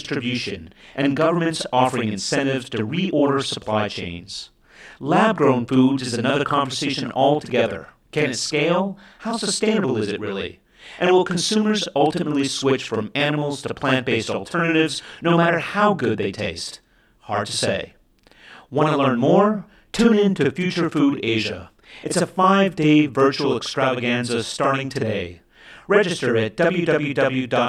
distribution, and governments offering incentives to reorder supply chains. Lab grown foods is another conversation altogether. Can it scale? How sustainable is it really? And will consumers ultimately switch from animals to plant based alternatives no matter how good they taste? Hard to say. Want to learn more? Tune in to Future Food Asia. It's a five day virtual extravaganza starting today. Register at